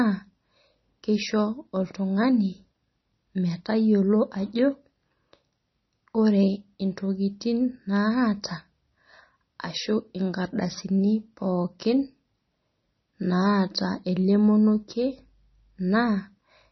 keisho oltung'ani metayiolo ajo ore intokitin naata ashu inkardasini pookin naata ele monokie, naa